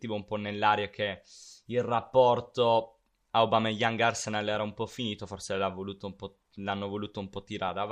un po' nell'aria che il rapporto Aubameyang-Arsenal era un po' finito, forse l'ha voluto un po' l'hanno voluto un po' tirare